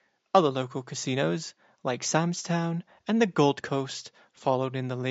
Other locals casinos like Sam's Town and the Gold Coast followed in later